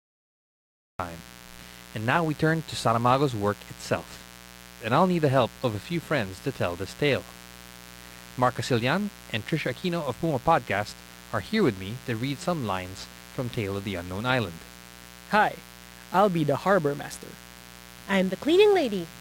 time. And now we turn to Saramago's work itself. And I'll need the help of a few friends to tell this tale. Mark Casilian and Trisha Aquino of Puma Podcast are here with me to read some lines from Tale of the Unknown Island. Hi, I'll be the harbor master. I'm the cleaning lady.